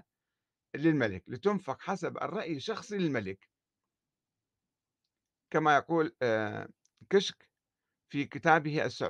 للملك لتنفق حسب الرأي الشخصي للملك كما يقول آه، كشك في كتابه